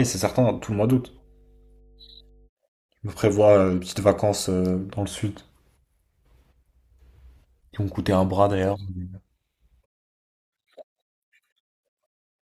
c'est certain, tout le mois d'août. Je me prévois euh, des petites vacances euh, dans le sud, qui m'ont coûté un bras d'ailleurs.